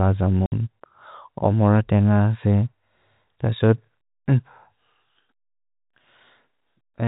जमोन्। अमर तेन्ग असे।